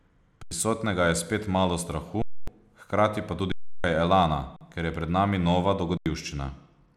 Prisotnega je spet malo strahu, hkrati pa tudi nekaj elana, ker je pred nami nova dogodivščina.